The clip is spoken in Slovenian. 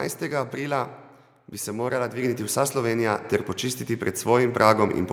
Sedemnajstega aprila bi se morala dvigniti vsa Slovenija ter počistiti pred svojim pragom in po